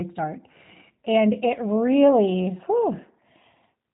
start. And it really, whew,